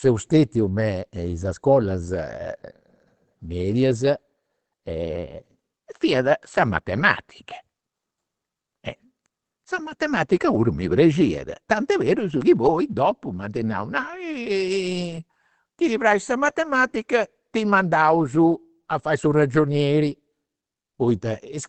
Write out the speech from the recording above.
seu stetiu me is iscolas medias, fiat sa matematica. Sa matematica puru mi praxiat, tant'e berus chi poi dopu m'ant nau, chi ti praxit sa matematica ti mandaus a fai su ragionieri. Poita is